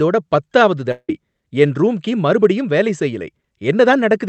இதோட பத்தாவது என் room key மறுபடியும் வேலை செய்யலை. என்னதான் நடக்குது